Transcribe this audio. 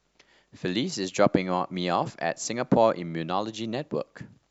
Felice is dropping or me off at Singapore Immunology Network